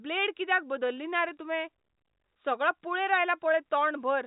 Blade कित्याक बदल्ली ना रे तुंवें? सगळो पुळेर आयला पळय तोंडभर!